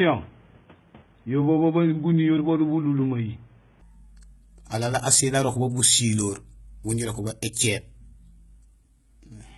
yo bo buniwoor bolul bulunlumeey; alaal asiil arok bo busiloor; bugul jirok bo écééb.